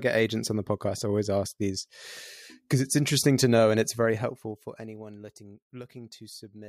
get agents on the podcast. I always ask these because it's interesting to know and it's very helpful for anyone looking looking to submit